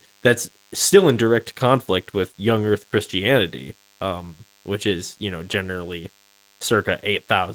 that's still in direct conflict with young earth christianity um, which is you know generally circa 8000